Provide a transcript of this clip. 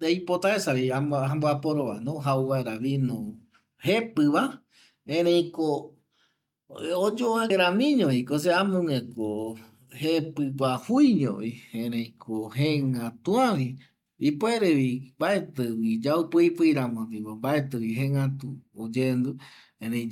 aipotaesa amboaporovano jau vaera vino jepƚva, ereiko oyovake ramiño viko esa amogueko jepƚ guajuiñovi ereiko jengatuavi ipuerevi mbaetƚvi yaupƚipƚi ramo ndipo mbaetƚvi jengatu oyendu erei